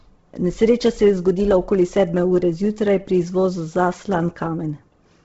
Nesreča se je zgodila okoli sedme ure zjutraj, pri izvozu za Slankamen.